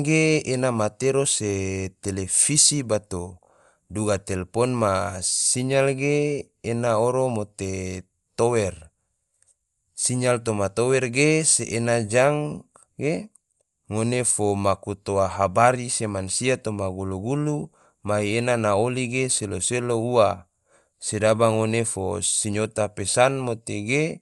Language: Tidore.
ge ena matero se televisi bato. duga telpon ma sinyal ge ena oro mote tower. sinyal toma tower ge se ena jang ge ngone fo maku toa habari se mansia toma gulu-gulu mai ena na oli ge selo-selo ua, sedaba ngone fo sinyota pesan mote ge